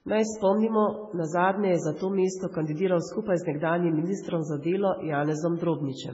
Naj spomnimo, nazadnje je za to mesto kandidiral skupaj z nekdanjim ministrom za delo Janezom Drobničem.